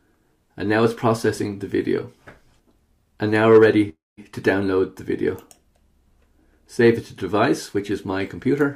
And now it's processing the video. And now we're ready to download the video. Save it to device, which is my computer.